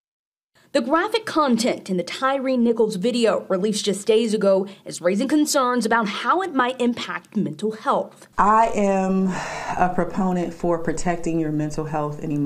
The graphic content in the Tyre Nichols video released just days ago is raising concerns about how it might impact mental health. I am a proponent for protecting your mental health and